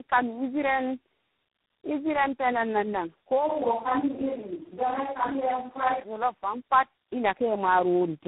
ikami iviran iviran penannan nan ko iwo kamin irin donan ikamiren fry jollof inake marorite